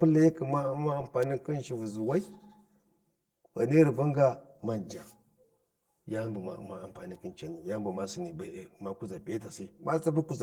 layakhi ma umma ampanin khin shivi ʒuwai ghani rivui ga manja ya ni bu ma umma ampanin khin cani yani bu ma sini be’e ma kuʒa P’iyatasi ma sapi kuʒa